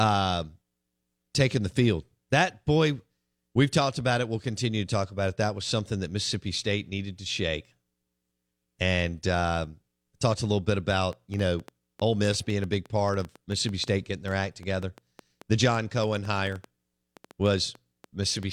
uh, taking the field. That boy, we've talked about it. We'll continue to talk about it. That was something that Mississippi State needed to shake, and uh, talked a little bit about you know Ole Miss being a big part of Mississippi State getting their act together. The John Cohen hire was Mississippi